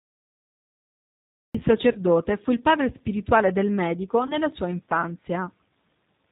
il sacerdote fu il padre spirituale del medico nella sua infanzia.